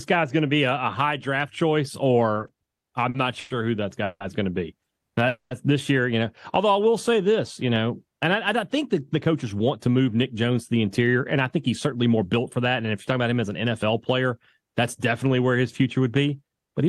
guy's going to be a, a, high draft choice, or I'm not sure who that guy's going to be. That's this year, you know. Although I will say this, you know, and I, I think that the coaches want to move Nick Jones to the interior, and I think he's certainly more built for that. And if you're talking about him as an NFL player, that's definitely where his future would be. But he